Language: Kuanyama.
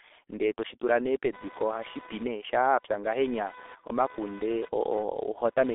nee pediko ndee shaa apya ngahenya omakunde ohotameke